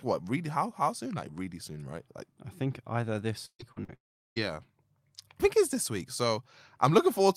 what really how how soon? Like really soon, right? Like I think either this week or next Yeah. I think it's this week. So I'm looking forward